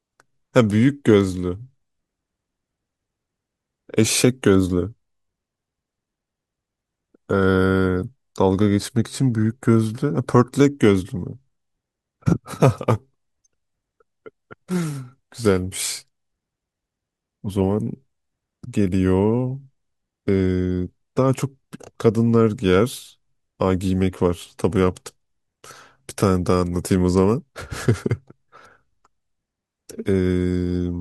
Ha, büyük gözlü. Eşek gözlü. E, dalga geçmek için büyük gözlü. Ha, pörtlek gözlü mü? Güzelmiş. O zaman geliyor. Ee, daha çok kadınlar giyer. Aa, giymek var. Tabu yaptım. Bir tane daha anlatayım o zaman. Ee,